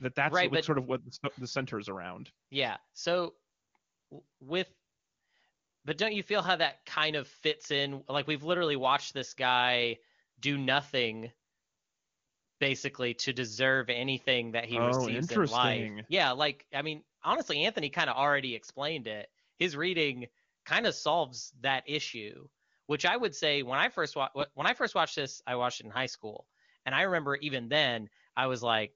that that's right, what, but, sort of what the, the center is around. Yeah. So with, but don't you feel how that kind of fits in? Like we've literally watched this guy do nothing basically to deserve anything that he oh, receives in life. Yeah, like I mean, honestly, Anthony kind of already explained it. His reading kind of solves that issue, which I would say when I first wa- when I first watched this, I watched it in high school, and I remember even then I was like,